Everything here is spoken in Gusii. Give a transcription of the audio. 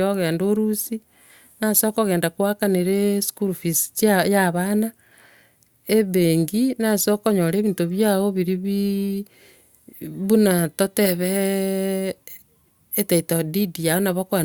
ogenda orusia, na ase okogende goakanera eschool fees chia- ya abana, ebenki na ase okonyora ebinto biago biri bii- buna totebee etitle deed yago nabo okogenda